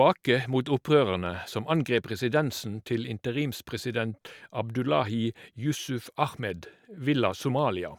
tilbake mot opprørerne som angrep residensen til interimspresident Abdullahi Yusuf Ahmed, Villa Somalia.